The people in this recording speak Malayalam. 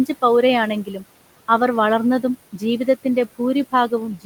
പൗരയാണെങ്കിലും അവർ വളർന്നതും ജീവിതത്തിൻ്റെ ഭൂരിഭാഗവും